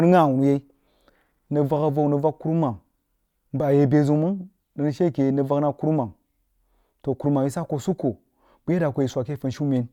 rig shah awunu yai mrig vak a vou nrig vak kurumam a yag behzəun mang rig shii a keh yai mang vak kurumam toh kurumam yi sah kuh sikko bəg yadda a kuh hoo swak ake funshuman